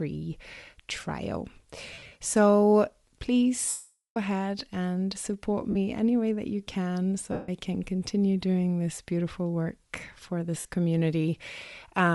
free trial so please ahead and support me any way that you can so I can continue doing this beautiful work for this community. Uh,